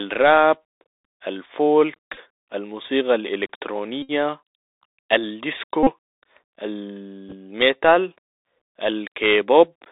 الراب، الفولك، الموسيقى الإلكترونية، الديسكو، الميتال الكي بوب،